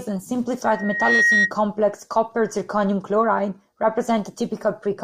and simplified metallocene complex CpZrCl represents a typical